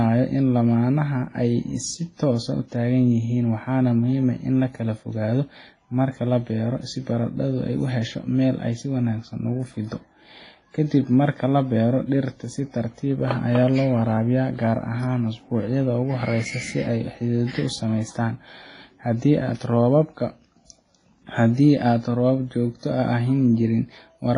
in laamaha ay si toosan u taagan yihiin. Waxaa muhiim ah in la kala fogaado marka la beero, si baradhadu u hesho meel ay si wanaagsan ugu fiddo. Kadib marka la beero, dhirta si tartiib ah ayaa loo waraabiyaa, gaar ahaan usbuucyada ugu horreeya si ay xididdo u sameystaan. Haddii roobab joogto ahi jiraan,